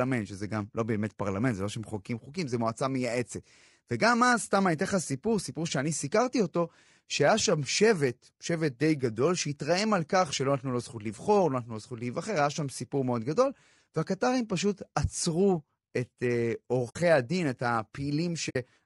שזה גם לא באמת פרלמנט, זה לא שמחוקקים חוקים, זה מועצה מייעצת. וגם אז, סתם אני אתן לך סיפור, סיפור שאני סיקרתי אותו, שהיה שם שבט, שבט די גדול, שהתרעם על כך שלא נתנו לו זכות לבחור, לא נתנו לו זכות להיבחר, היה שם סיפור מאוד גדול, והקטרים פשוט עצרו את אה, עורכי הדין, את הפעילים